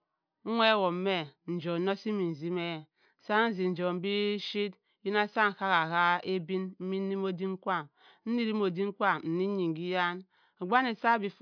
en, wewott me egon dok si immi zi me sa zim egon bipuyrit yinna sa ekabua a obin ennim odim kwaam eri-eri odim kwaam inni eyin-ki-yan obgu wani sa before